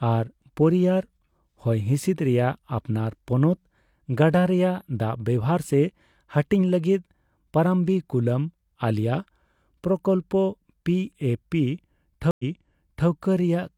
ᱟᱨ ᱯᱮᱨᱤᱭᱟᱨ ᱦᱚᱭᱦᱤᱥᱤᱫ ᱨᱮᱭᱟᱜ ᱟᱯᱱᱟᱨᱼᱯᱚᱱᱚᱛ ᱜᱟᱰᱟ ᱨᱮᱭᱟᱜ ᱫᱟᱜ ᱵᱮᱵᱚᱦᱟᱨ ᱥᱮ ᱦᱟᱹᱴᱤᱧ ᱞᱟᱹᱜᱤᱫ ᱯᱟᱨᱟᱢᱵᱤᱠᱩᱞᱟᱢ ᱟᱞᱤᱭᱟ ᱯᱨᱚᱠᱚᱞᱯ(ᱯᱤ ᱮ ᱯᱤ) ᱴᱷᱟᱹᱣᱠᱟᱹ ᱨᱮᱭᱟᱜ